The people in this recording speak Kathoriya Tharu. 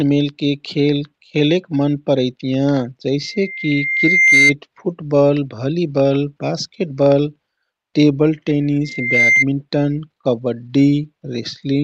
मेलके खेल खेलेक मन परैतियाँ। जैसेकि cricket, football, volleyball, basketball, table tennis, badminton, kabaddi, रेसलिङ,